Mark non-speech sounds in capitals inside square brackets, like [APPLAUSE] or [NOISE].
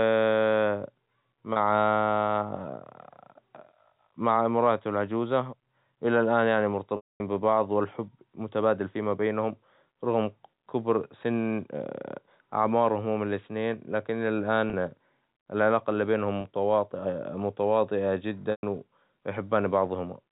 [HESITATION] مع [HESITATION] مع [HESITATION] مراته العجوزة إلى الآن مرتبطين ببعظ، والحب متبادل فيما بينهم رغم كبر سن [HESITATION] أعمارهم هم الاثنين، لكن إلى الآن العلاقات بينهم متواطئة جداً ويحبان بعظهم.